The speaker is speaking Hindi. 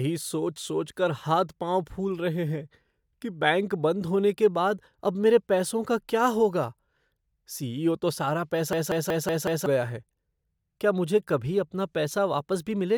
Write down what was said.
सोच सोचकर हाथ पाँव फूल रहे हैं कि बैंक बंद होने के बाद अब मेरे पैसों का क्या होगा, सीईओ तो सारा पैसा गया है? क्या मुझे कभी अपना पैसा वापस भी मिलेगा?